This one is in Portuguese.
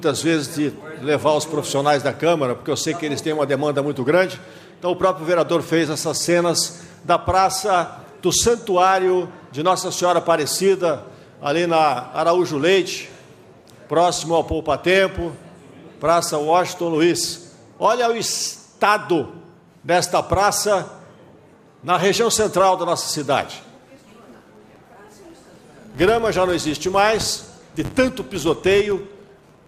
muitas vezes de levar os profissionais da Câmara, porque eu sei que eles têm uma demanda muito grande. Então, o próprio vereador fez essas cenas da praça do Santuário de Nossa Senhora Aparecida, ali na Araújo Leite, próximo ao Poupa Tempo, Praça Washington Luiz. Olha o estado desta praça na região central da nossa cidade. Grama já não existe mais, de tanto pisoteio.